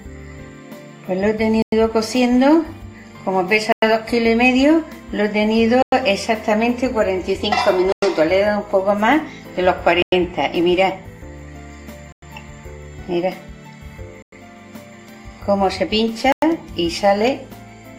Pues lo he tenido cociendo, como pesa 2 kilos y medio, lo he tenido exactamente 45 minutos. Le he dado un poco más de los 40 y mirad, mirad cómo se pincha y sale